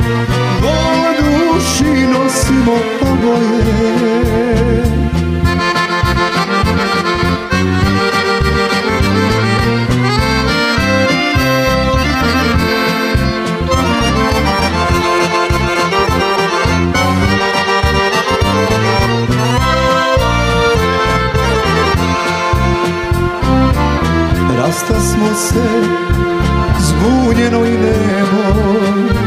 Bola duši nosimo oboje Rasta smo se zbunjeno i nemo